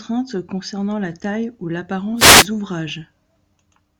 contraintes concernant la taille ou l’apparence des ouvrages.